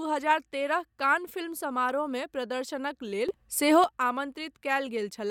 हजार तेरह Cannes film समारोहमे प्रदर्शनक लेल सेहो आमन्त्रित कयल गेल